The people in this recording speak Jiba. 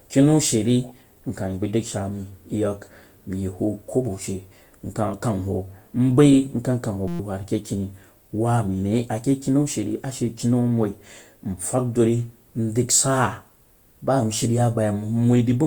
nka bau dang shaa ma yeh yak nwuh kobo she nwo nzəi knakng wuh wod keni waa bai ri a she kenu nwuh, nfag dori so saye ba nshiri yah ba yeh mang nwuh da bu